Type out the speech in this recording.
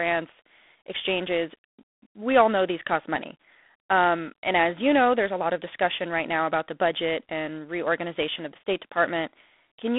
grants, exchanges. We all know these cost money. Um, and as you know, there's a lot of discussion right now about the budget and reorganization of the State Department. Can